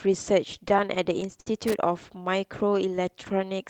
research done at the Institute of Microelectronics